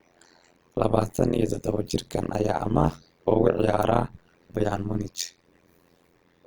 Labatan iyo tadabo jirkaan ayaa amaah ugu ciyaara Bayern Munich.